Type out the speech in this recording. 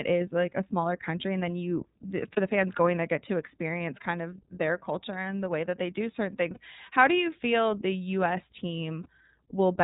it is like a smaller country and then you for the fans going there get to experience kind of their culture and the way that they do certain things. How do you feel the U.S. team? will